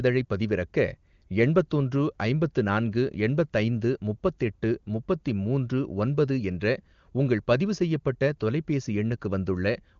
சான்றிதழைப் பதிவிறக்க, எண்பத்தொன்று ஐம்பத்து நான்கு எண்பத்தைந்து முப்பத்தெட்டு முப்பத்தி மூன்று ஒன்பது என்ற உங்கள் பதிவு செய்யப்பட்ட தொலைபேசி எண்ணுக்கு வந்துள்ள